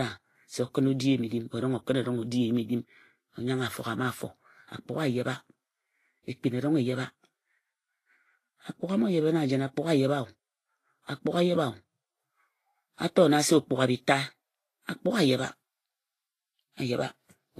se o di eyim-edim we erong o kəm o di eyim-edim o nyanghe afoghe a ma afo. akpugha a yebha. ekpin erong e yebha. akpugha a mo yebhe na jen?akpugha a yebha.